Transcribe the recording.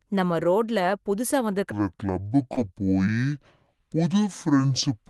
நம்ப ரோட்ல புதுசா வந்திருக்கற கிளப்புக்கு போய் புது ஃப்ரண்ட்ஸ்